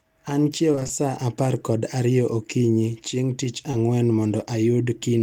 An chiewa saa apar kod ariyo okinyi chieng' tich ang'wen mondo ayud kinde